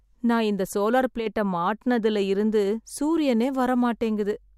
நான் இந்த சோலார் பிளேட்டை மாட்டுனதுல இருந்து சூரியனே வரமாட்டேங்குது